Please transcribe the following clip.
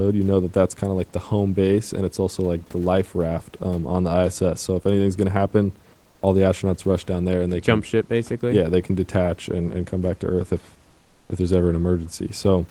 you know that that's kind of like the home base and it's also like the life raft um, on the ISS. So if anything's going to happen, all the astronauts rush down there and they jump can, ship basically. Yeah, they can detach and, and come back to Earth if if there's ever an emergency. So